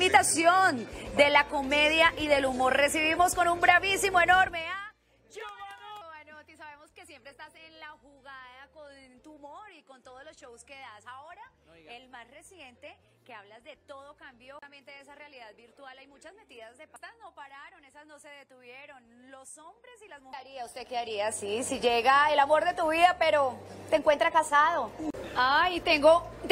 invitación, de la comedia y del humor. Recibimos con un bravísimo enorme a... Bueno, y sabemos que siempre estás en la jugada con tu humor y con todos los shows que das. Ahora, el más reciente, que hablas de todo cambio también de esa realidad virtual. Hay muchas metidas de pasta, no pararon, esas no se detuvieron. Los hombres y las mujeres. ¿Qué haría? ¿Usted qué haría? Sí, si llega el amor de tu vida, pero te encuentra casado. Ay, tengo,